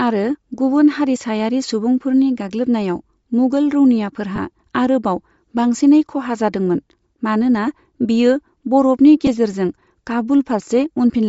आरो गुबुन हारिसायारि सुबुंफोरनि गाग्लोबनायाव मुगल रौनियाफोरहा आरोबाव बांसिनै खहा जादोंमोन, मानोना बियो बरफनि गेजेरजों काबुल फारसे